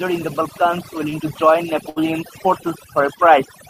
in the Balkans willing to join Napoleon's forces--for a price.